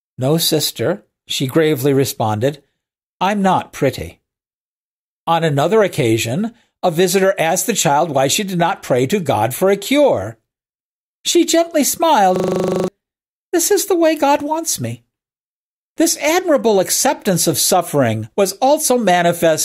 No, sister, she gravely responded, I'm not pretty. On another occasion, a visitor asked the child why she did not pray to God for a cure. She gently smiled This is the way God wants me. This admirable acceptance of suffering was also manifested